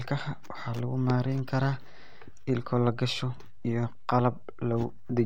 ilkaha waxaa lagu maareyn karaa ilko la gashado iyo qalab lagu